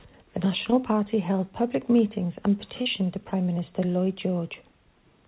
The National Party held public meetings and petitioned the Prime Minister Lloyd George.